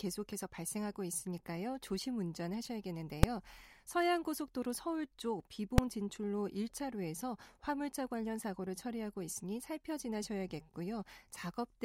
계속해서 발생하고 있으니까요. 조심 운전하셔야겠는데요. 서해안고속도로 서울 쪽 비봉 진출로 1차로에서 화물차 관련 사고를 처리하고 있으니 살펴 지나셔야겠고요. 작업